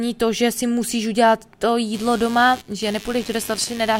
to, že si musíš udělat to jídlo doma, že nepůjdeš do restaurace, nedáš